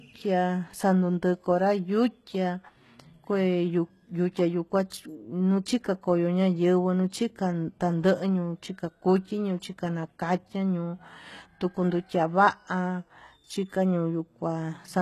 yuchiá xando yuu konra yuchiá kue yukia yuu kua chunu, chika koyo no'o yenguo nuu chí kandenu chika kuyuu chino chana kache ño'o tuku nduchia va'a, chika nuyuu kua